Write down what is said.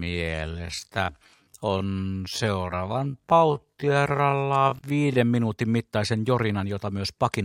mielestä, on seuraavan pauttiarallaan viiden minuutin mittaisen jorinan, jota myös